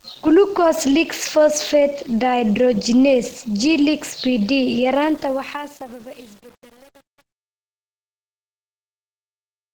Glucose lix phosphate dehydrogenase (G lix PD) yaraanta waxaa sababa isbeddellada ku jira hidda-wadaha G lix PD.